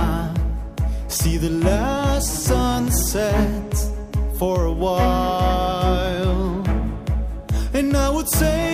See the last sunset for a while. And I would say